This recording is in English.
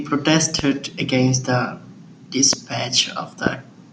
protested against the despatch of the